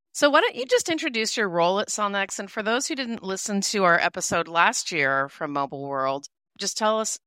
So, why don't you just introduce your role at Cellnex? And for those who didn't listen to our episode last year from Mobile World, just tell us